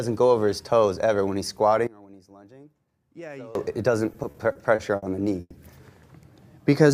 doesn't go over his toes ever when he's squatting or when he's lunging. Yeah, so you, it doesn't put pressure on the knee because